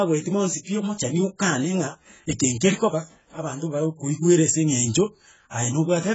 bagoeti bonsi pi omochani okane, ng'a eke nkeri koba abanto bagokoigwera ase eng'encho aye nobwate